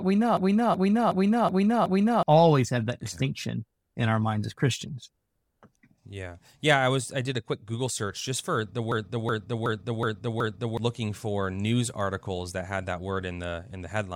we know always have that distinction in our minds as Christians. Yeah. Yeah. I was, I did a quick Google search just for the word looking for news articles that had that word in the in the